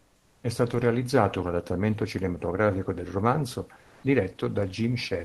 È stato realizzato un adattamento cinematografico del romanzo diretto da Jim